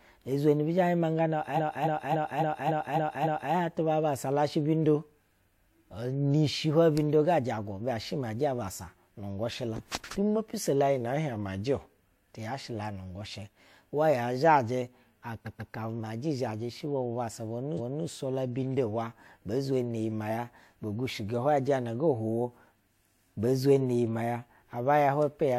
ezweni bishɛ yomamgana ah ehiɛy atuba bassa la shɛ binndo ee nishih wayi bindo ga jagu izhɛ sha maji-o tiya shɛ lanu ngwushɛ uwa ya zhajɛ aka maji zhajɛ shɛ bwo bu bassa ga mepi sola. Bi nda bwa be zwenini iyi mɛyɛ sugo hwais ijɛnɛ gɛ hwoo be zwani ni iyi mɛyɛ aba ya hwayi ya